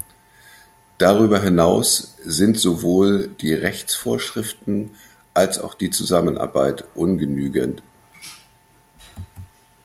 Darüber hinaus sind sowohl die Rechtsvorschriften als auch die Zusammenarbeit ungenügend.